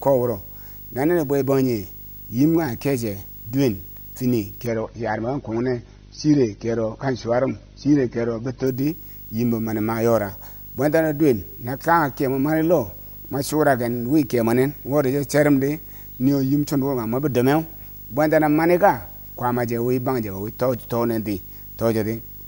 ko wuro no nini bwe bangjinghe yim kanghe keche duwen fini kero yarume ke kungne chire kero kan chuwa rum chire kero betor di yam be mani mayora bwantano duwen no kaghe kebwe mani lo mwei churaken wi kemwe nin wori coche rom ri niwo yim chundukur kanghe mo bidomeu bwantano manika kwaama che wi bang cheko wii to chi nenti to choti